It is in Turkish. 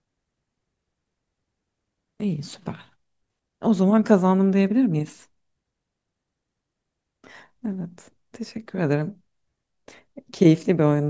iyi, süper. O zaman kazandım diyebilir miyiz? Evet. Teşekkür ederim. Keyifli bir oyundu.